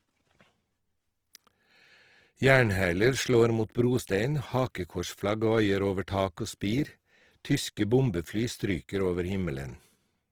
Jernhæler slår mot brostein, hakekorsflagg vaier over tak og spir, tyske bombefly stryker over himmelen.